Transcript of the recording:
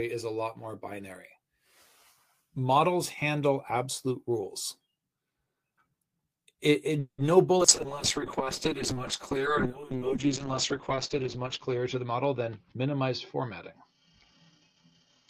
is a lot more binary. Models handle absolute rules. It, it, no bullets unless requested is much clearer. No emojis unless requested is much clearer to the model than minimized formatting.